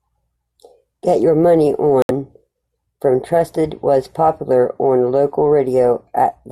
"Get Your Money On" from "Trusted" was popular on local radio at the